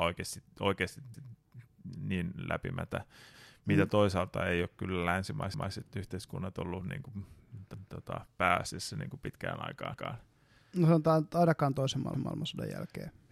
oikeasti, oikeasti niin läpimätä, mitä mm. toisaalta ei ole kyllä länsimaiset yhteiskunnat ollut niin kuin, tota, pääasiassa niin kuin pitkään aikaan. No sanotaan ainakaan toisen maailmansodan jälkeen.